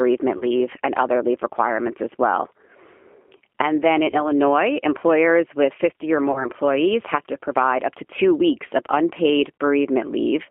bereavement leave and other leave requirements as well. And then in Illinois, employers with 50 or more employees have to provide up to two weeks of unpaid bereavement leave